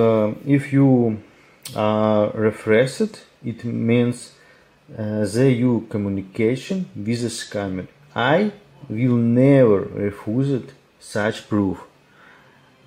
uh, if you uh, refreshed, it means uh, the you communication with the scammer. I will never refuse such proof.